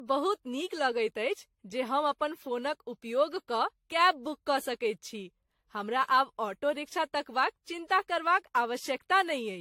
बहुत नीक लगैत अछि जे हम अपन फोनक उपयोग कऽ कैब बुक कऽ सकैत छी। हमरा आब ऑटो रिक्शा तकबाक चिन्ता करबाक आवश्यकता नहि